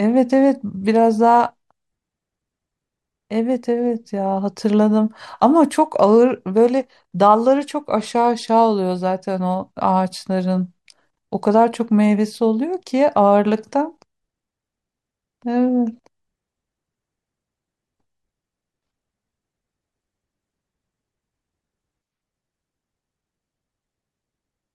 Evet evet biraz daha evet evet ya hatırladım. Ama çok ağır böyle dalları çok aşağı aşağı oluyor zaten o ağaçların. O kadar çok meyvesi oluyor ki ağırlıktan. Evet.